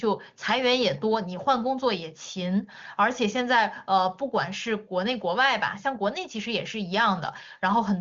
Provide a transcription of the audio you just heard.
就裁员也多，你换工作也勤，而且现在呃，不管是国内国外吧，像国内其实也是一样的，然后很